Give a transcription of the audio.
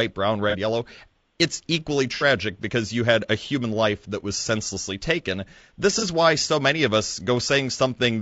white, brown, red, yellow it's equally tragic because you had a human life that was senselessly taken. This is why so many of us go saying something